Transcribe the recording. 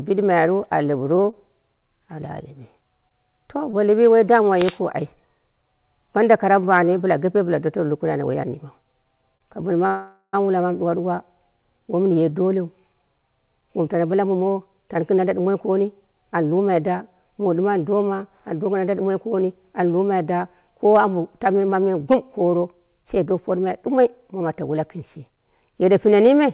boɗimairu a lɨpru a ɓale a lɨɓi to bo lɨɓi ai woi dana wa jikɨu ai, banda karambani bɨla gɨpe bɨla gɨpe doto lukure ane woi an yimau, ka bɨn mamu wula mamu duwa ɗuwa woi mɨnte doleu, muum tana bo lambɨmowo tani gɨn landa ɗumoi koni an lumai da mondin dɨm an do gɨn landa ɗumoi an lumai da ko ambo mamyen tamyen wun guk koro she do promai ɗumoi muum ata wula gɨn shi, yere pinenni me